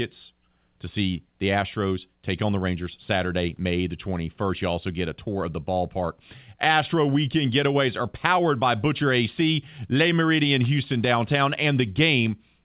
tickets to see the Astros take on the Rangers Saturday, May the 21st. You also get a tour of the ballpark. Astro weekend getaways are powered by Butcher AC, Le Méridien Houston downtown, and the game.